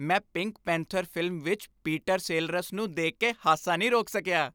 ਮੈਂ Pink Panther film ਵਿੱਚ Peter Sellers ਨੂੰ ਦੇਖ ਕੇ ਹਾਸਾ ਨਹੀਂ ਰੋਕ ਸਕਿਆ।